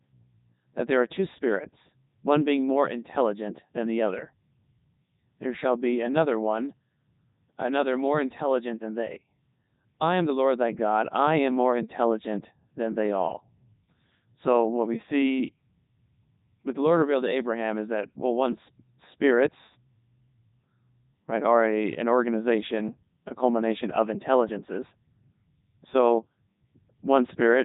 that there are two spirits, one being more intelligent than the other. There shall be another one, another more intelligent than they. I am the Lord thy God, I am more intelligent than they all. So, what we see what the Lord revealed to Abraham is that well, once spirits, right, are a, an organization, a culmination of intelligences. So one spirit